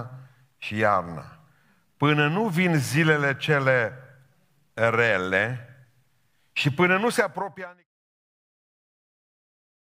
și iarnă. Până nu vin zilele cele rele și până nu se apropie anii când vei zice, nu